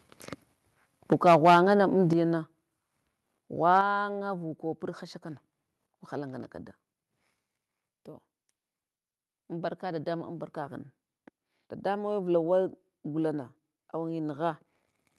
vuka ghwanga amdiyal na ghwanga vuko puɗ hasha kana wahala ngana kada, to anbarka dadamun an barkaghun, dadamun we vulawa gulana, awanyinugha